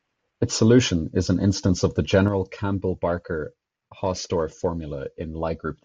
Its solution is an instance of the general Campbell-Baker-Hausdorff formula in Lie group